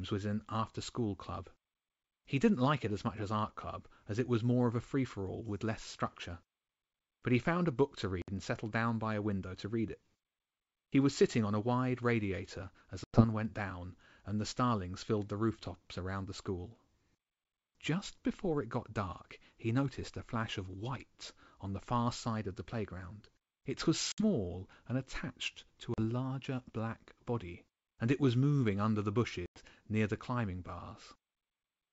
was in after school club. He didn't like it as much as art club, as it was more of a free for all with less structure. But he found a book to read and settled down by a window to read it. He was sitting on a wide radiator as the sun went down and the starlings filled the rooftops around the school. Just before it got dark, he noticed a flash of white on the far side of the playground. It was small and attached to larger black body, and it was moving under the bushes near the climbing bars.